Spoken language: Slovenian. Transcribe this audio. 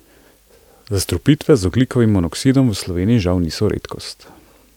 Zastrupitve z ogljikovim monoksidom v Sloveniji žal niso redkost.